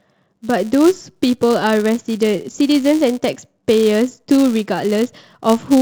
but those people are citizens and taxpayers too regardless of